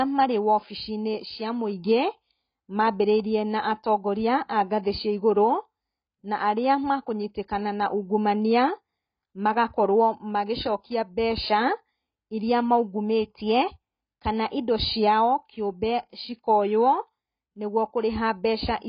marĩ wobici-inĩ cia mũingĩ maambĩrĩire na atongoria a ngathĩ cia igũrũ, na arĩa makũnyitĩkana na uungumania, magakorwo magĩcokia mbeca iria maungumĩtie kana indo ciao kĩumbe cikaoywo nĩguo kũrĩha mbeca